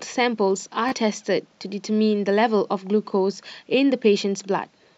samples are tested to determine the level of glucose in the patient's blood